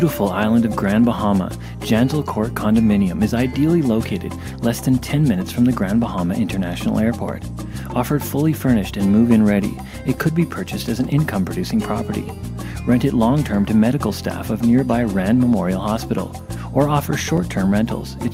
beautiful island of Grand Bahama, Jansel Court Condominium is ideally located less than 10 minutes from the Grand Bahama International Airport. Offered fully furnished and move in ready, it could be purchased as an income producing property. Rent it long term to medical staff of nearby Rand Memorial Hospital, or offer short term rentals. It's